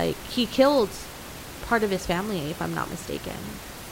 like he killed part of his family if I'm not mistaken.